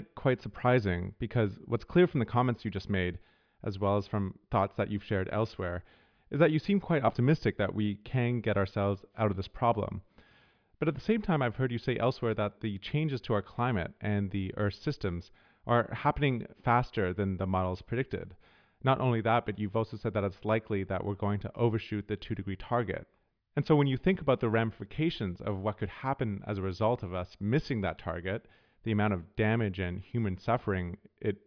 it quite surprising because what's clear from the comments you just made, as well as from thoughts that you've shared elsewhere, is that you seem quite optimistic that we can get ourselves out of this problem. But at the same time, I've heard you say elsewhere that the changes to our climate and the Earth systems are happening faster than the models predicted. Not only that, but you've also said that it's likely that we're going to overshoot the two degree target. And so when you think about the ramifications of what could happen as a result of us missing that target, the amount of damage and human suffering it